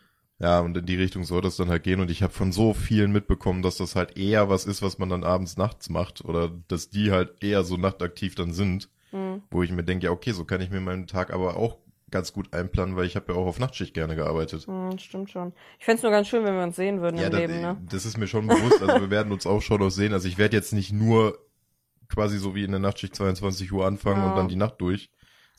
Ja, und in die Richtung soll das dann halt gehen. Und ich habe von so vielen mitbekommen, dass das halt eher was ist, was man dann abends nachts macht oder dass die halt eher so nachtaktiv dann sind, mhm. wo ich mir denke, ja, okay, so kann ich mir meinen Tag aber auch ganz gut einplanen, weil ich habe ja auch auf Nachtschicht gerne gearbeitet. Mhm, stimmt schon. Ich fände nur ganz schön, wenn wir uns sehen würden ja, im das, Leben. Ne? Das ist mir schon bewusst. Also wir werden uns auch schon noch sehen. Also ich werde jetzt nicht nur quasi so wie in der Nachtschicht 22 Uhr anfangen oh. und dann die Nacht durch,